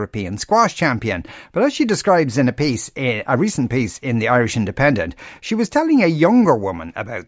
European squash champion. But as she describes in a piece, eh, a recent piece in the Irish Independent, she was telling a younger woman about